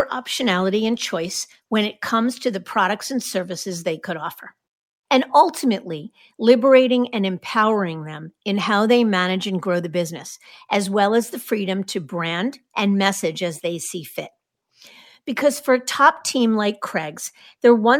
optionality and choice when it comes to the products and services they could offer and ultimately liberating and empowering them in how they manage and grow the business, as well as the freedom to brand and message as they see fit. Because for a top team like Craig's, there once